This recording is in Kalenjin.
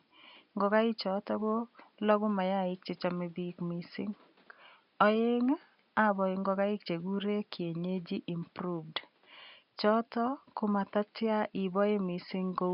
ngokaichoto koloku mayaik chechomei biik mising' oeng' aboe ngokaik chekikure kienyeji improved choto komatatya inoe mising' kou